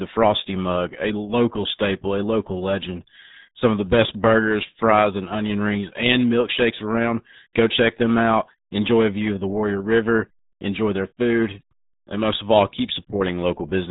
the Frosty Mug, a local staple, a local legend some of the best burgers, fries, and onion rings and milkshakes around. Go check them out. Enjoy a view of the Warrior River. Enjoy their food. And most of all, keep supporting local